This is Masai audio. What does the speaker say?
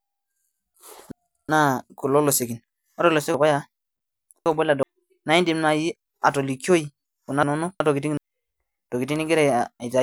naa kulo losekin ore olosek obo ledukuya naindim naaji atolikioi kuna tokiting inonok ntokiting ningira aitayu